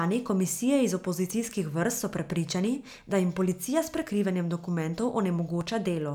Člani komisije iz opozicijskih vrst so prepričani, da jim policija s prikrivanjem dokumentov onemogoča delo.